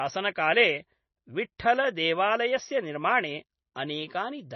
शासनकाले विट्ठळदेवालयस्य निर्माणे अनेकानि